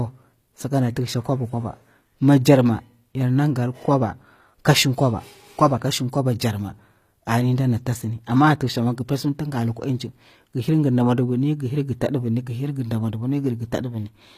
wa sakati tiksha kwaba kwaba ni jarma yar na gal kwaba ka shin kwaba, ani ɗana tasni amma tiksha nda dina taswa, mi gir pesimta tin ga lukwa injin, mi gi hir ngi dati mwadubu ngi hir ngi ta divirni,